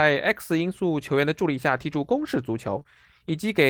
X 因素球员的助力下踢出攻势足球，以及给